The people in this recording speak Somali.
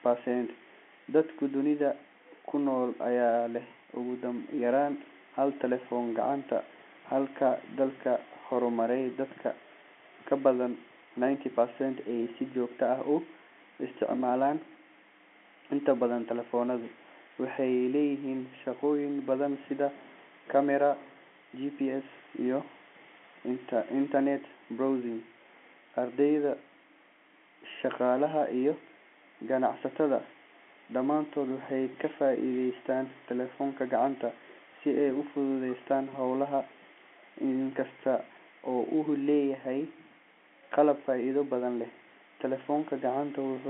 percent dadka dunida ku nool ayaa leh ugu yaraan hal telefoon gacanta, halka dalalka horumaray dad ka badan ninety percent ay si joogto ah u isticmaalaan. Inta badan telefoonadu waxay leeyihiin shaqooyin badan sida camera, GPS, iyo internet browsing. Ardayda, shaqaalaha, iyo ganacsatada dhammaantood waxay ka faa’iideystaan telefoonka gacanta si ay u fududeeyaan hawlahooda. Inkasta oo uu yahay qalab faa’iido badan leh, telefoonka gacanta wuxuu